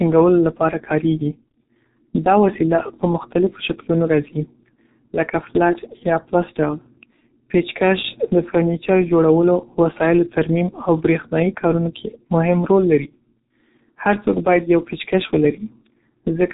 ټینګولو لپاره کارېږي. دا وسیله په مختلفو شکلونو راځي، لکه فلټ یا پلس ډول. پېچ‌کش د فرنیچر جوړولو، وسایلو ترمیم، او بریښنایي کارونو کې مهم رول لري. هر څوک باید یو پېچ‌کش ولري، ځکه